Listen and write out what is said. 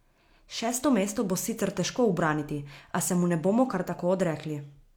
Šesto mesto bo sicer težko ubraniti, a se mu ne bomo kar tako odrekli.